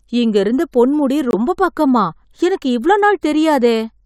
இங்க இருந்து பொன்முடி ரொம்ப பக்கமா? எனக்கு இவ்ளோ நாள் தெரியாதே.